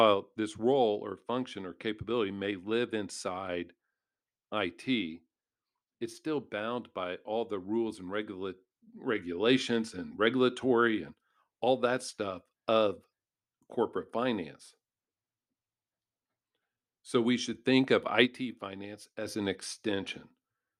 while this role or function or capability may live inside IT, it's still bound by all the rules and regula- regulations and regulatory and all that stuff of corporate finance. So we should think of IT finance as an extension.